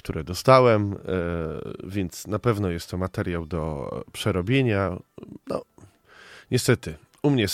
które dostałem, e, więc na pewno jest to materiał do przerobienia. No, Niestety, u mnie